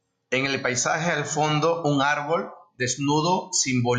En el paisaje al fondo un árbol desnudo simboliza